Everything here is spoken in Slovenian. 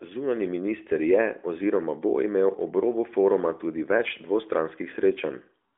Zunanji minister je oziroma bo imel ob robu foruma tudi več dvostranskih srečanj.